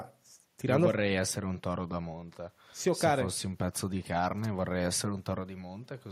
Tirando... vorrei essere un toro da monte. Sì, oh, Se fossi un pezzo di carne, vorrei essere un toro di monte,